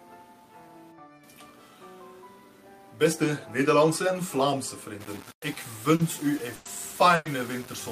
Beste Nederlandse en Vlaamse vrienden, ik wens u een fijne winterzonnewende